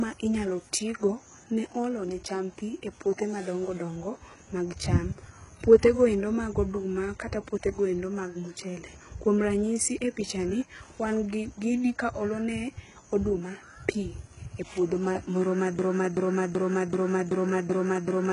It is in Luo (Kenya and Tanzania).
ma inyalo tigo ne olo ne cham pi e puothe madong dongo mag cham. Puothegoendo mag oduma kata puothegoendo mag mchele. Kuom ranyisi e pichani, wan gi gini kaolone oduma pi e puodho moro maduong'.